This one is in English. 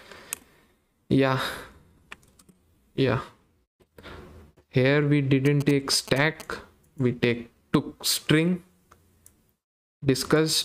yeah yeah here we didn't take stack we take took string discussed